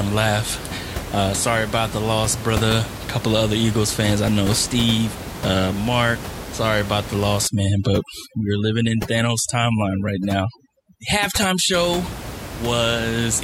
to laugh. Uh, sorry about the loss, brother. A couple of other Eagles fans I know, Steve, uh, Mark, sorry about the loss, man, but we are living in Thanos timeline right now. The halftime show was